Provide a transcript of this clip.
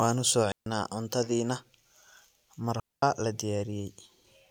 waanu socinaa cuntadii nah mar horaa la diyaariyey